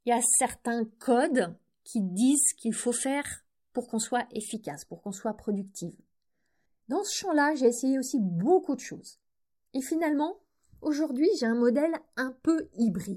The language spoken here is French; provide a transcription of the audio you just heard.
il y a certains codes qui disent qu'il faut faire pour qu'on soit efficace, pour qu'on soit productive. Dans ce champ-là, j'ai essayé aussi beaucoup de choses. Et finalement, aujourd'hui, j'ai un modèle un peu hybride.